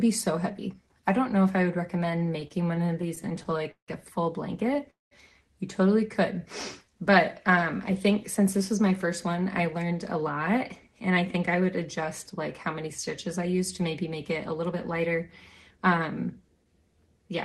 be so heavy. I don't know if I would recommend making one of these into like a full blanket. You totally could. But um, I think since this was my first one, I learned a lot and I think I would adjust like how many stitches I use to maybe make it a little bit lighter. Um, yeah,